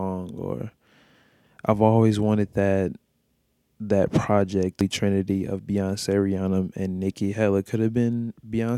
song or I've always wanted that that project Trinity of Beyonce, Rihanna, and Nicki. Hell, it could have been Beyonce,